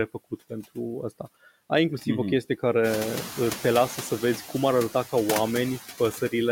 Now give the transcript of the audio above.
refăcut pentru asta. Ai inclusiv mm-hmm. o mhm. chestie care uh, te lasă să vezi cum ar arăta ca oameni păsările